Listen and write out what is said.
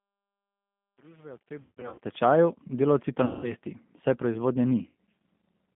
Družba je od februarja v stečaju, delavci pa cesti, saj proizvodnje ni.